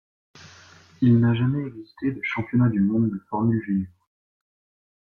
Il n'a jamais existé de championnat du monde de Formule Junior.